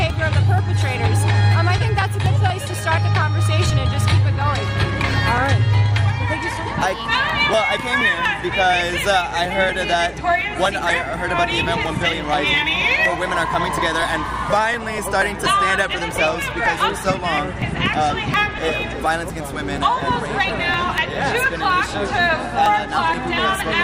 Well, I came here because uh, I heard that one. I heard about the event One Billion Rise, where women are coming together and finally starting to stand up for themselves because for so long uh, it, violence against women. Almost right now at two o'clock to four uh, o'clock down at